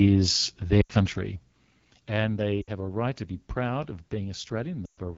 is their country. And they have a right to be proud of being Australian. They a